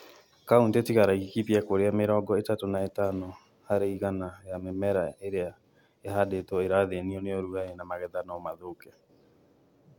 Kauntĩ tiga Laikipia kũrĩa mĩrongo ĩtatũ na itano harĩ igana ya mĩmera ĩrĩa ĩhandĩtwo ĩrathĩnio nĩ ũrugarĩ na magetha no mathũke.